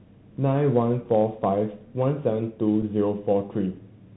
nine one four five one seven two zero four three